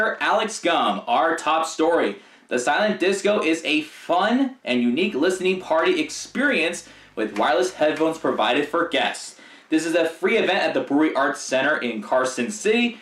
Alex Gumm. Our top story. The Silent Disco is a fun and unique listening party experience with wireless headphones provided for guests. This is a free event at the Brewery Arts Center in Carson City.